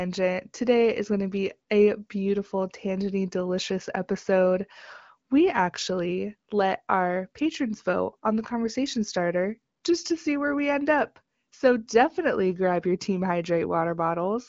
tangent, today is going to be a beautiful, tangenty, delicious episode. We actually let our patrons vote on the conversation starter just to see where we end up. So definitely grab your Team Hydrate water bottles.